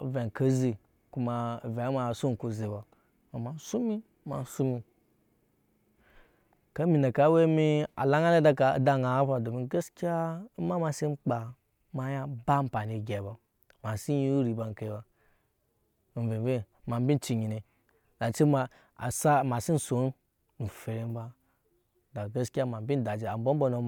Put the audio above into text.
ovɛ oŋke oze kuma ovɛ na ovɛ suwe ŋke oze ba so ema sŋ emi ma suŋ mi ker emi neke awɛ wmi laŋa alɛ eda aŋ a afa domin gaskiya ema ma sin kpaa ma ya ba ampani egyɛi ba ema si ya oriba eŋyi ba amvevei ciii enyi ne da ce ma ema si un oferem ba da gaskiya ema min da iji ambømbɔnɔ